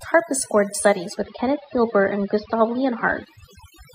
harpsichord studies with Kenneth Gilbert and Gustav Leonhardt.